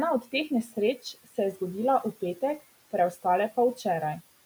od teh nesreč se je zgodila v petek, preostale pa včeraj.